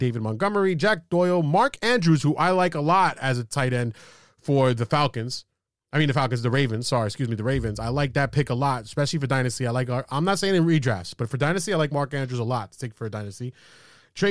David Montgomery, Jack Doyle, Mark Andrews, who I like a lot as a tight end for the Falcons. I mean the Falcons, the Ravens. Sorry, excuse me, the Ravens. I like that pick a lot, especially for dynasty. I like. Uh, I'm not saying in redrafts, but for dynasty, I like Mark Andrews a lot to take for a dynasty.